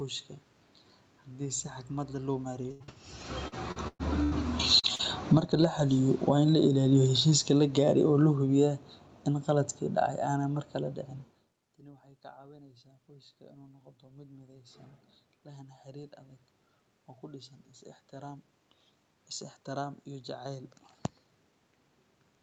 qoyska haddii si xigmad leh loo maareeyo. Marka la xalliyo, waa in la ilaaliyo heshiiska la gaaray oo la hubiyaa in qaladaadkii dhacay aanay mar kale dhicin. Tani waxay ka caawinaysaa qoyska in uu noqdo mid midaysan, lehna xiriir adag oo ku dhisan is ixtiraam iyo jacayl.